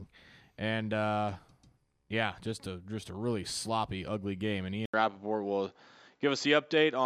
And, uh, yeah, just a just a really sloppy, ugly game. And Ian Rapoport will Give us the update